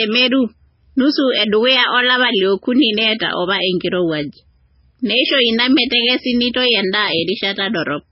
Meru, nusu edukuya olapa le okuni neeta apa enkirowuaj, neisho ina metekesi nitoi endaa erishata dorrop.